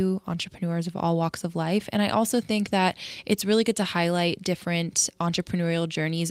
entrepreneurs of all walks of life. And I also think that it's really good to highlight different entrepreneurial journeys